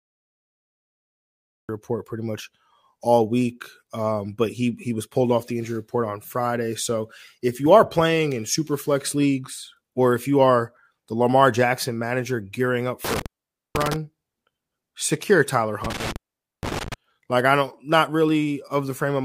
report pretty much all week, um, but he he was pulled off the injury report on Friday. So if you are playing in super flex leagues, or if you are the Lamar Jackson manager gearing up run, secure Tyler Like I don't not really of the frame of